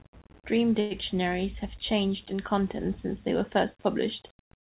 Dream dictionaries have changed in content since they were first published.